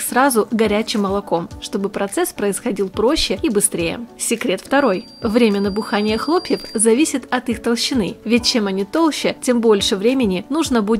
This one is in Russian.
сразу горячим молоком, чтобы процесс происходил проще и быстрее. Секрет второй. Время набухания хлопьев зависит от их толщины, ведь чем они толще, тем больше времени нужно будет